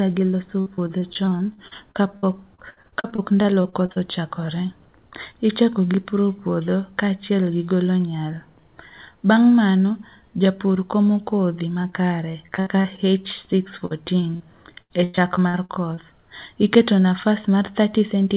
gi loso puodho chon kapok ndalo koth ochakore. Ichako gi puro puodho kaachiel gi golo nyal. Bang' mano japur komo kodhi makare kaka h614 e chak mar koth. Iketo nafas mar thirty